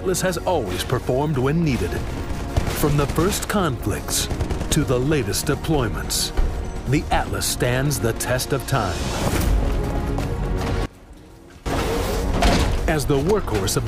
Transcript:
Atlas has always performed when needed. From the first conflicts to the latest deployments, the Atlas stands the test of time. As the workhorse of